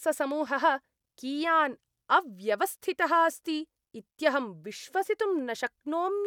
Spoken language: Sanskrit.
प्रवाससमूहः कियान् अव्यवस्थितः अस्ति इत्यहं विश्वसितुं न शक्नोम्येव।